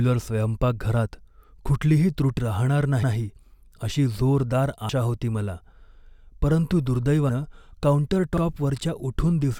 स्वयंपाकघरात कुठलीही त्रुटी राहणार नाही अशी जोरदार आशा होती मला, परंतु दुर्दैवानं काउंटरटॉपवरच्या उठून